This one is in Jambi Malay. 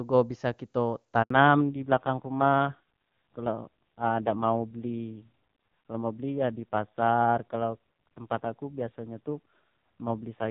jugo bisa kito tanam di belakang rumah kalau dak mau beli, kalau mau beli yo di pasar, kalau tempat aku biaso tu kalau mau beli sayur